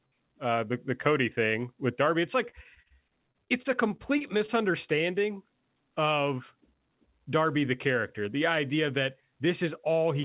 uh, the the Cody thing with Darby. It's like it's a complete misunderstanding of Darby the character. The idea that this is all he